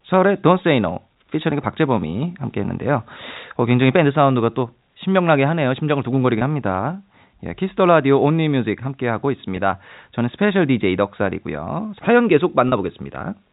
설의 Don't Say No 피처링 박재범이 함께 했는데요. 어, 굉장히 밴드 사운드가 또 신명나게 하네요. 심장을 두근거리게 합니다. 예, 키스터 라디오 온리 뮤직 함께하고 있습니다. 저는 스페셜 DJ 넉살이고요. 사연 계속 만나보겠습니다.